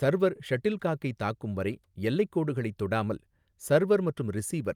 server ஷட்டில்காக்கை தாக்கும்வரை, எல்லைகோடுகளைத் தொடாமல், சர்வர் மற்றும் ரிசீவர்